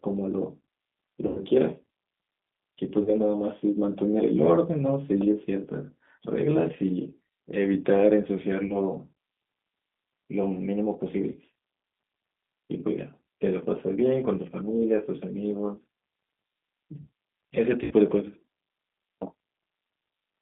como lo, lo requieras. Y pues ya nada más es mantener el orden, ¿no? Seguir ciertas reglas y evitar ensuciarlo lo mínimo posible. Y pues ya, te lo pasas bien con tu familia, tus amigos, ese tipo de cosas.